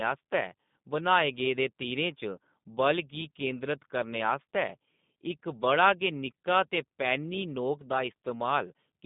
आस्तै बनाए गेदे तीरें च बल गी केंदरत करने आस्तै इक बड़ा गै निक्का ते पैन्नी नोक दा इस्तेमाल